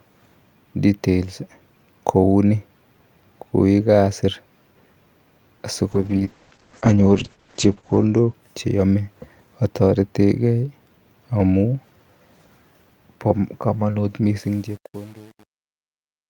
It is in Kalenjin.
details ih kouu ni kouu yekasir asikobit anyor chebkondok cheame. Atoretenge amuun bo kamanut missing chebkondok chu en